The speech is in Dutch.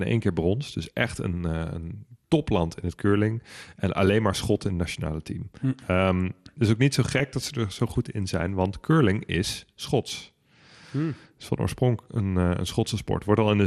één keer brons. Dus echt een, eh, een topland in het curling. En alleen maar schot in het nationale team. Hm. dus ook niet zo gek dat ze er zo goed in zijn, want curling is Schots. Hm. Is van oorsprong een, een Schotse sport. Wordt al in de